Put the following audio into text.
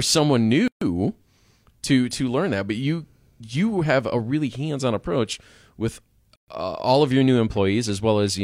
someone new to to learn that. But you you have a really hands-on approach with uh, all of your new employees, as well as you